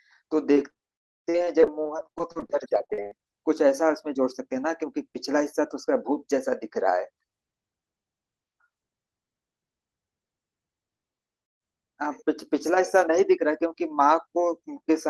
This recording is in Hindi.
तो देखते हैं जब मोहन को तो डर जाते हैं कुछ ऐसा उसमें जोड़ सकते हैं ना क्योंकि पिछला हिस्सा तो उसका भूत जैसा दिख रहा है हाँ, पिछ, पिछला हिस्सा नहीं दिख रहा क्योंकि माँ को के